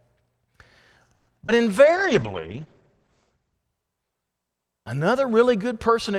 But invariably, another really good person